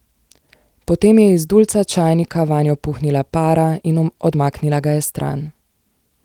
Potem je iz dulca čajnika vanjo puhnila para in odmaknila ga je stran.